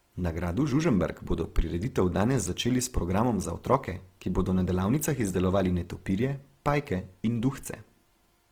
Na gradu Žužemberk bodo prireditev danes začeli s programom za otroke, ki bodo na delavnicah izdelovali netopirje, pajke in duhce.